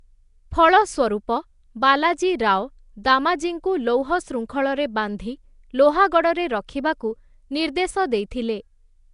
ଫଳସ୍ୱରୂପ, ବାଲାଜୀ ରାଓ, ଦାମାଜୀଙ୍କୁ ଲୌହ ଶୃଙ୍ଖଳରେ ବାନ୍ଧି ଲୋହାଗଡ଼଼ରେ ରଖିବାକୁ ନିର୍ଦ୍ଦେଶ ଦେଇଥିଲେ ।